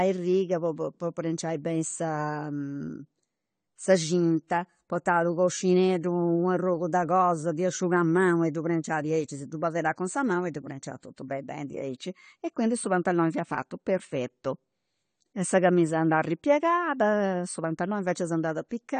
riga po po prenciai beni sa sa cinta, portat u' coxineddu, u' arrogu de cosa, de asciugamanu e ddu prenciat diaici, si ddu apoderat cun sa manu e ddu prenciat a totu beni beni diaici e quindi su pantaloni fiat fatu, perfettu, e sa camisa andat ripiegat e su pantaloni invecias andat apicau